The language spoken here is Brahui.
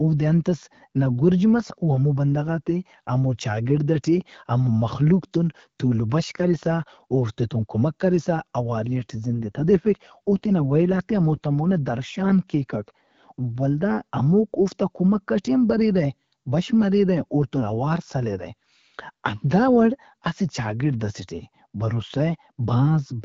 اودے انتس نا گُرج مس او ہمو بندغات ئے، ہمو چاگِڑد ئٹے، ہمو مخلوق تُن تول و بش کرسہ، اوفتے تُن کمک کرسہ اواری ئٹے زند ئے تدیفک۔ او تینا ویلات ئے ہم اوتا مونا درشان کیکک۔ ولدا ہموفک اوفتا کمک ئٹے ہم بریرہ۔ بش مریرہ اوڑتُن اوار سلِرہ۔ ہندا وڑ اسہ چاگڑِد ئسے ٹے بھروسہ بھاز